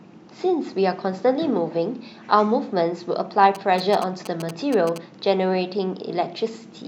since we are constantly moving our movements would apply pressure onto the material generating electricity